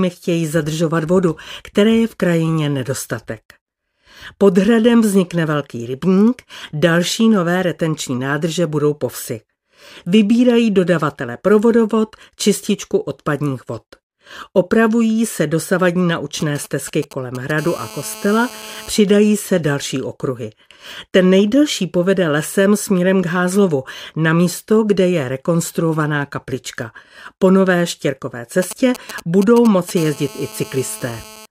chtějí zadržovat vodu, které je v krajině nedostatek. Pod hradem vznikne velký rybník, další nové retenční nádrže budou po vsi. Vybírají dodavatele provodovod, čističku odpadních vod. Opravují se dosavadní naučné stezky kolem hradu a kostela, přidají se další okruhy. Ten nejdelší povede lesem směrem k Házlovu, na místo, kde je rekonstruovaná kaplička. Po nové štěrkové cestě budou moci jezdit i cyklisté.